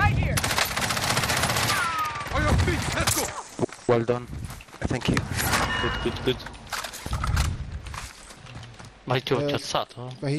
right here. On your feet, let's go. Well done. Thank you. Good, good, good. My you uh, just sat, huh? Vehicle